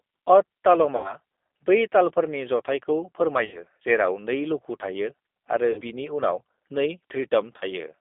अत-तालमआ बै तालफोरनि जथायखौ फोरमायो जेराव 2 लघु थायो आरो बिनि उनाव 2 धृतम थायो।